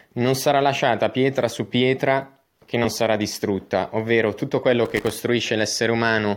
Non sarà lasciata pietra su pietra che non sarà distrutta, ovvero tutto quello che costruisce l'essere umano